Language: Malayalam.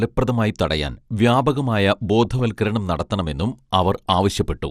ഫലപ്രദമായി തടയാൻ വ്യാപകമായ ബോധവൽക്കരണം നടത്തണമെന്നും അവർ ആവശ്യപ്പെട്ടു